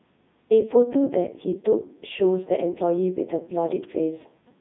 a photo that he took shows the employee with a bloodied face